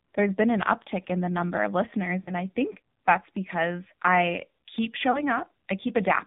there's been an uptick in the number of listeners. And I think that's because I keep showing up, I keep